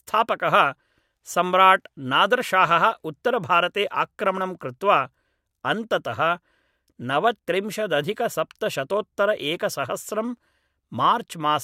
संस्थापकः सम्राट् नादरशाहः उत्तरभारते आक्रमणं कृत्वा अन्ततः नवत्रिंशदधिकसप्तशतोत्तरएकसहस्रं मार्च्मासे